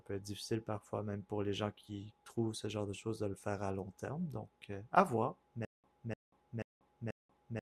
peut être difficile parfois, même pour les gens qui trouvent ce genre de choses, de le faire à long terme, donc euh, à voir, mais,